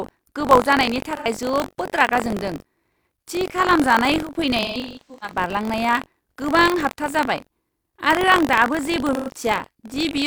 गोबाव जानायनि थाखाय जोबोद रागा जोंदों। थि खालामजानाय होफैनायनि अक्ट'आ बारलांनाया गोबां हाबथा जाबाय, आरो आं दाबो जेबो मिन्थिया दि बेयो